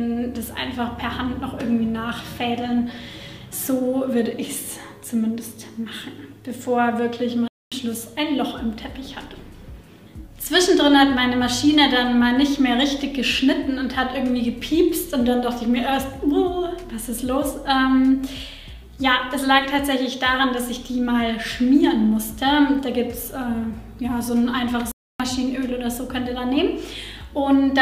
das einfach per Hand noch irgendwie nachfädeln. So würde ich es zumindest machen, bevor wirklich man Schluss ein Loch im Teppich hat. Zwischendrin hat meine Maschine dann mal nicht mehr richtig geschnitten und hat irgendwie gepiepst und dann dachte ich mir erst, oh, was ist los? Ähm, ja, es lag tatsächlich daran, dass ich die mal schmieren musste. Da gibt es äh, ja, so ein einfaches Nähmaschinenöl oder so, könnt ihr da nehmen. Und